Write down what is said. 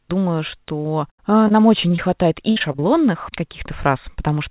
думаю, что э, нам очень не хватает и шаблонных каких-то фраз, потому что